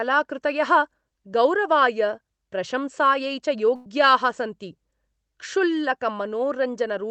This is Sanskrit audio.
कलाकृतयः गौरवाय प्रशंसायै च योग्याः सन्ति, क्षुल्लकमनोरञ्जनरूपेण